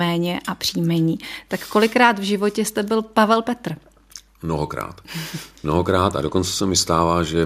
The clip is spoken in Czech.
jméně a příjmení. Tak kolikrát v životě jste byl Pavel Petr? Mnohokrát. Mnohokrát a dokonce se mi stává, že